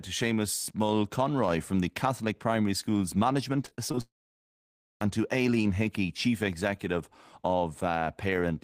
to Seamus Mulconry Conroy from the Catholic Primary Schools Management Association and to Aileen Hickey, Chief Executive of uh, ParentLine.